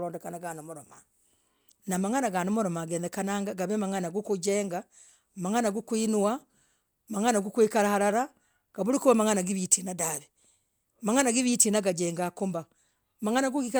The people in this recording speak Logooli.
kwara moromah namang'ana gamoromah genyekana gaa gav mang'ana gaa kujengaaku mbah mang'ana gukwinua mang'ana kwa kwikara hilalah gavurekuwah mang'ana gaa vitinaah nimalai dahv mang'ana kwa kwikara hilalah kav kuayavitinah mang'ana gaa vitinaah hijengekumbah mang'ana yakwikarah